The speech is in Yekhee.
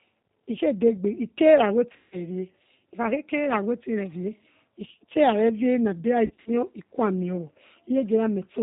ikhedegbe ikererawe biercewie ikhake kererawe sti erewie sterarr wiena abi ersriti meo ikuiameyowo igera metor